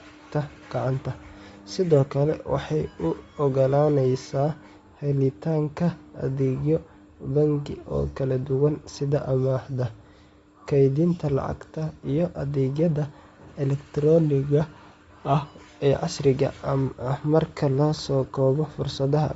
gacanta. Sidoo kale, waxay u oggolaaneysaa helitaanka adeegyo bangi oo kala duwan sida amaahda, kaydinta lacagta, iyo adeegyada elektaroonigga ah ee casriga ah. Marka la soo koobo, furashada